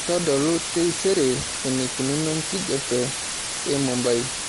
ntodolu taisere eneikununo enkijiape e mumbai